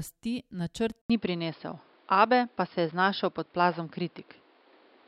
rasti načrt ni prinesel, Abe pa se je znašel pod plazom kritik.